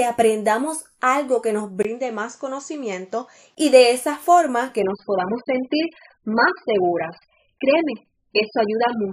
aprendamos algo que nos brinde más conocimiento y de esa forma que nos podamos sentir más seguras. Créeme, eso ayuda